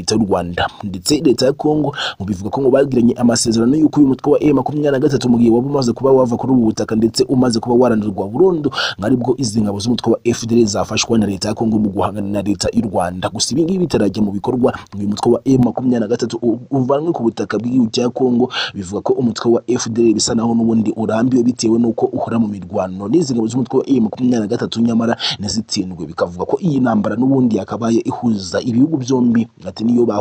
leta y'u Rwanda ndetse leta ya Kongo mu bivuga ko ngo bagiranye amasezerano y'uko uyu mutwe wa e M23 mu gihe waba umaze kuba wava kuri ubu butaka ndetse umaze kuba waranirwa burundu ngaribwo izi ngabo z'umutwe wa FDL zafashwa na leta ya Kongo mu guhangana na leta y'u Rwanda gusa ibi ngibi bitarajya mu bikorwa uyu mutwe wa e M23 uvanwe ku butaka bw'igihugu cya Kongo bivuga ko umutwe wa FDL bisa naho n'ubundi urambiwe bitewe n'uko uhora mu mirwano n'izi ngabo z'umutwe wa e M23 nyamara ntizitsindwe bikavuga ko iyi ntambara n'ubundi yakabaye ihuza ibihugu byombi ati niyo ba